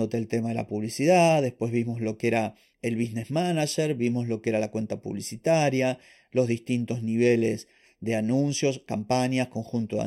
el tema de la publicidad, después vimos lo que era el business manager, vimos lo que era la cuenta publicitaria, los distintos niveles de anuncios, campañas, conjunto de